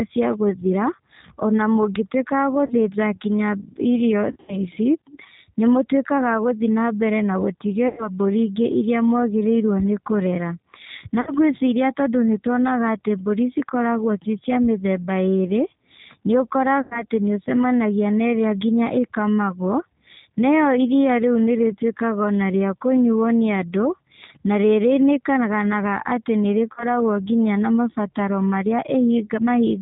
cia gũthira, ona mũngĩtuĩka a gũthĩnja nginya irio ta ici, nĩmũtuĩkaga a gũthi nambere na gũtigĩrwo mburi ingĩ iria mwagĩrĩirwo nĩ kũrera, na ngwĩciria tondũ nĩtuonaga atĩ mbũri cikoragwo ci cia mĩthemba ĩrĩ, nĩũkoraga atĩ nĩũcemanagia na ĩrĩa nginya ĩkamagwo, na ĩyo iria rĩu nĩrĩtuĩkaga ona rĩa kũnyuo nĩ andũ, na rĩrĩkanaga atĩ nĩrĩkoragwo na mabataro marĩa ĩhinga